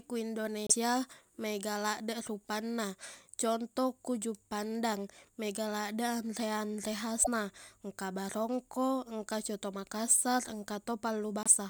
ku indonesia mega laddeq rupanna contoh ku juppandang mega laddeq anre-anre khasna engka barongko engka coto makassar engkato pallu basa